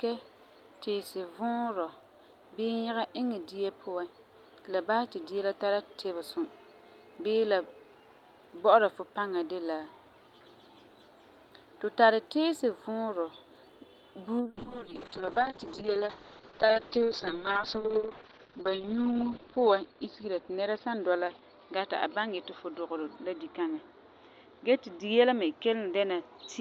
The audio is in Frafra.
tiisi vuurɔ bii nyɛga iŋɛ dia puan ti la basɛ ti dia la tara tibesum bii la bɔ'ɔra fu paŋa de la: Tu tari tiisi vuurɔ buuri buuri ti ba basɛ ti dia la tara tibesum magesɛ wuu ba nyuuŋo puan isegera ti nɛra san dɔla gata, a baŋɛ yeti fu dugeri la dikaŋa gee ti dia la me kelum dɛna